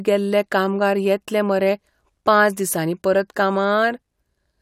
गेल्ले कामगार येतले मरे पांच दिसांनी परत कामार?